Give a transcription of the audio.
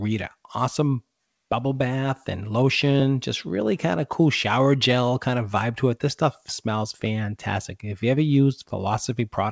Awesome bubble bath and lotion. Just really kind of cool shower gel kind of vibe to it. This stuff smells fantastic. If you ever used Philosophy products,